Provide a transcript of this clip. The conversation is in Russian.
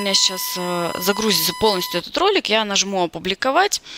меня сейчас э, загрузится полностью этот ролик, я нажму «Опубликовать»,